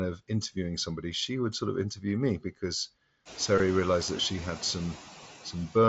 of interviewing somebody, she would sort of interview me because Sari realized that she had some some